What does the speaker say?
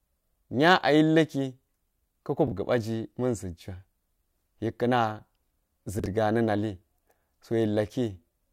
nya a yilla̱ki ka̱ kopt ga̱ɓa ga̱ zit jwa yek ka̱na zit ga na̱ nali so, yek laki